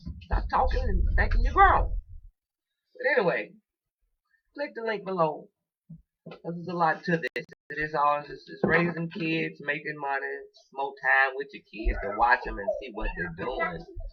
Stop talking and thinking you're grown. But anyway, click the link below. There's a lot to this. It's, it's all just it's raising kids, making money, more time with your kids to watch them and see what they're doing,